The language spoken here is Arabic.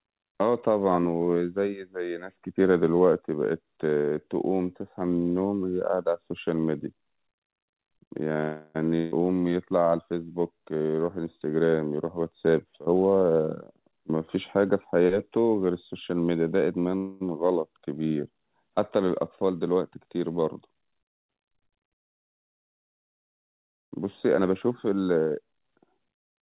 اه طبعا وزي زي ناس كتيرة دلوقتي بقت آه، تقوم تصحى من النوم هي قاعدة على السوشيال ميديا يعني يقوم يطلع على الفيسبوك آه، يروح انستجرام يروح واتساب فهو آه، مفيش حاجة في حياته غير السوشيال ميديا ده إدمان غلط كبير حتى للأطفال دلوقتي كتير برضه بصي أنا بشوف ال...